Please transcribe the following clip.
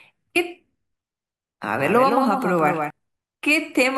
¿qué- A ver, lo vamos a probar. ¿Qué tema